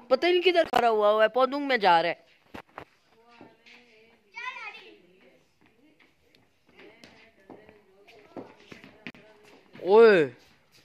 पता नहीं किधर खड़ा हुआ हुआ है पौधुंग में जा रहा है ओए